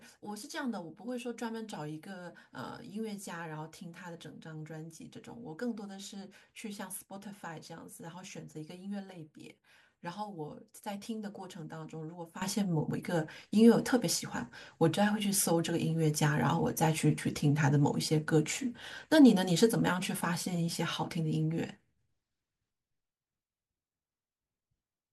我是这样的，我不会说专门找一个呃音乐家，然后听他的整张专辑这种，我更多的是去像 Spotify 这样子，然后选择一个音乐类别，然后我在听的过程当中，如果发现某一个音乐我特别喜欢，我就会去搜这个音乐家，然后我再去去听他的某一些歌曲。那你呢？你是怎么样去发现一些好听的音乐？